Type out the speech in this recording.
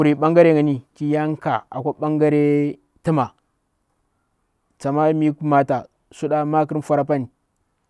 mpdw gare ngnni tunyaka akwo mpal gerem tsama mikhi mata suda makr foar appani.